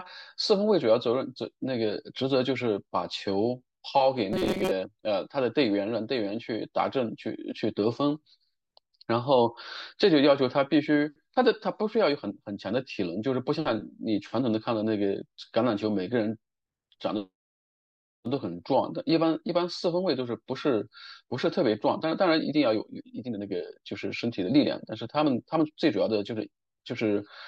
四分卫主要责任责那个职责就是把球抛给那个呃他的队员，让队员去打正去去得分。然后这就要求他必须他的他不需要有很很强的体能，就是不像你传统的看到那个橄榄球，每个人壮的，一般一般四分卫都是不是不是特别壮，但是当然一定要有有一定的那个就是身体的力量，但是他们他们最主要的就是就是